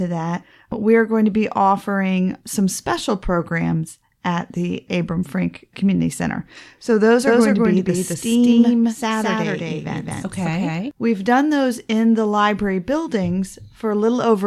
to that, we are going to be offering some special programs at the Abram Frink Community Center. So those are going to be the STEAM Saturday events. Okay. We've done those in the library buildings for a little over